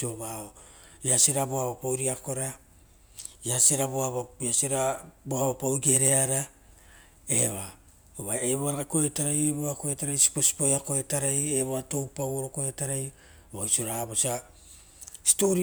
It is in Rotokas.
viapasora voavapau nakora, viapa siora vo avapau gereara eva toupaovo koetana, koetara osora